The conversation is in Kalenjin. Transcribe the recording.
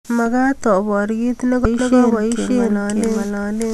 Magat apar kiit negoboishen kengololen